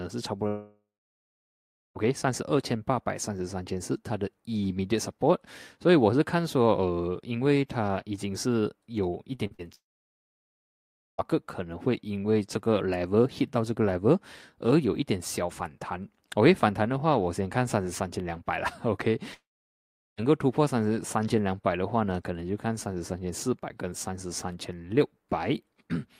呢是差不多OK，三十二千八百三十三千四，它的 i m i a t e support，所以我是看说，呃，因为它已经是有一点点克可能会因为这个 level hit 到这个 level，而有一点小反弹。OK，反弹的话，我先看三十三千两百了。OK，够突破三十三千两百的话呢，可能就看三十三千四百跟三十三千六百。